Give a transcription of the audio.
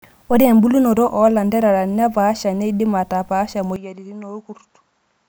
Ore embulunoto olanterera nepaasha neidim ataapash moyiaritin oorkurt.